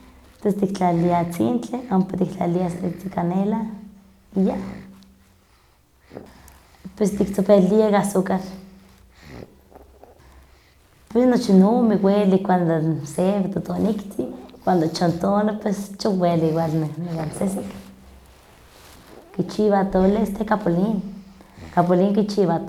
tos tiktlaliliah atzintli, ompa tiktlaliliah setzin kanela, y ya. Pues tiktzopelilieh ik azucar pues nochi n ome welik cuando n sewi totoniktzin, cuando achin tona achi welik igual nekan sesek. Kichiwah atoleh nekan capuli, capulin kichiwah